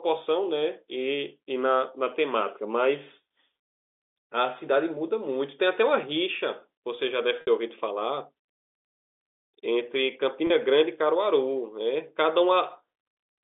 proporção, né? E, e na, na temática, mas a cidade muda muito. Tem até uma rixa, você já deve ter ouvido falar, entre Campina Grande e Caruaru, né? Cada uma.